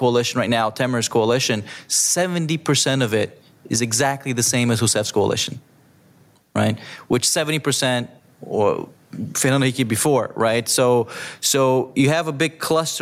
coalition right now, Temer's coalition, 70% of it is exactly the same as Rousseff's coalition, right? Which 70% or Fernando Henrique before, right? So, so you have a big cluster